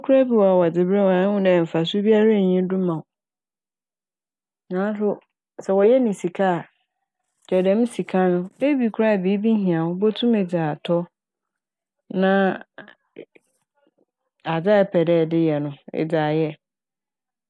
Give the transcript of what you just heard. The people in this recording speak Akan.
koraa bi wɔ hɔ a wɔdze brɛɛ wo a ehu dɛ mfaso biara nnyi do ma wo. Naaso sɛ wɔyɛɛ ne sika a nka dɛm sika no ebi koraa a biibi hia wo ibotum dze atɔ na a adze a ɛpɛ dɛ ɛde yɛ no edze ayɛ.